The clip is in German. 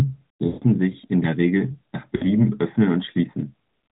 lassen sich in der Regel nach Belieben öffnen und schließen.